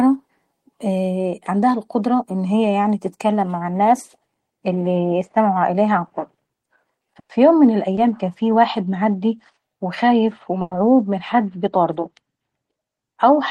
يعشق التلحين في الغبات وكان معاه كوخ في الغابة، وفي مرة كان قاعد سهران فسمع لحن غامض المصدر جاي من ناحية الغابة. قام يتفقد المكان ويشوف